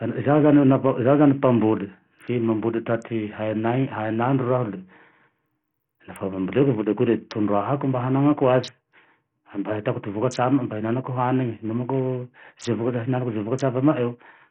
Zaho zane namp- zaho zane mpamboly fe mamboly tra ty hainay, hain'andro raha le laha namboleko voliko le tondrahiko mba hananako aze, mba hahitako vokatsy amine mba hihinanako hanine, inomako ze vokatsy ihinanako ze vokatsy azo ava amaeo